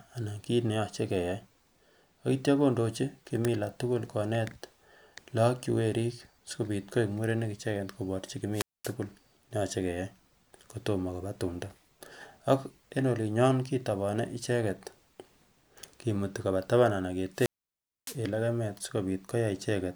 anan kit neyoche keyai, ak ityo kondoji kimila tukul konet lok chewerik sikopit koik murenik icheket koborchi kimila tukul neyoche keyai kotomo koba tumdo ak en olinyon kitopone icheket kimuti kopantaban anan ketekin en lekemet sikopit koyai icheket